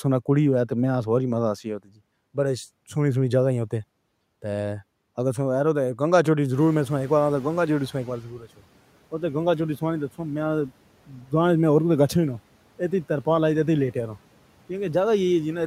سنن کڑی اے تاں میں بہت ہی مزا نال وڈے سنیے سنیے تھاںواں ہوندے تے اگر صبح گنگا چوٹی ضرور وچوں گنگا چوٹی اک واری ضرور چھو۔ گنگا چوٹی دا میاں جان میں تے گھچیاں نوں ایتھے دربار لائیٹ لیٹے ہو کیونکہ تھاں ایسا